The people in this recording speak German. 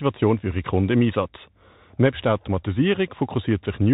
Motivation für ihre Kunden im Einsatz. Nebst der Automatisierung fokussiert sich Newbit